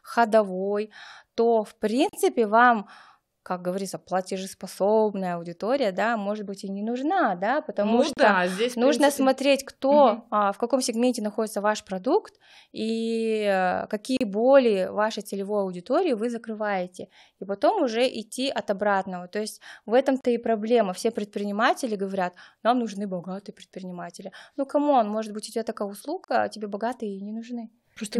ходовой, то, в принципе, вам как говорится, платежеспособная аудитория, да, может быть и не нужна, да, потому ну, что да, здесь, нужно принципе... смотреть, кто, угу. а, в каком сегменте находится ваш продукт и э, какие боли вашей целевой аудитории вы закрываете, и потом уже идти от обратного. То есть в этом-то и проблема. Все предприниматели говорят, нам нужны богатые предприниматели. Ну, камон, может быть у тебя такая услуга, а тебе богатые не нужны. Просто ты